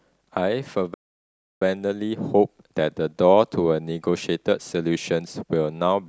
I fervently hope that the door to a negotiated solutions will now